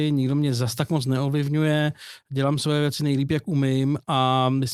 nikdo mě zas tak moc neovlivňuje, dělám svoje věci nejlíp, jak umím a myslím